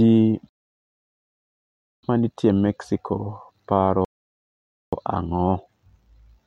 Ji manitie Mecixo paro ang'o?